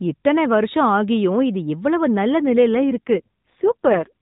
இத்தனை வருஷம் ஆகியும் இது இவ்வளவு நல்ல நிலையில இருக்கு. சூப்பர்.